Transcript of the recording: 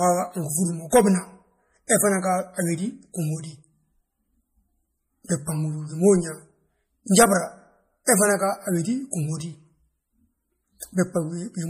ma wi angi fur mo, gobina he fana ga a wédi ginhódi. Bégbà nhúri bigi ma húrin yaa, njabura he fana ga a wédi ginhódi bégbà gí bi gi ma